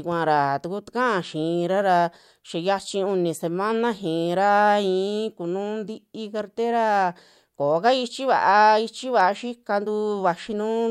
kuara taku taka'a xiira ra xia yachi uni semana xiira ii kunuu ti'i cartera ko'oka ichi vaa, ichi vaa xikantu vaxinuntu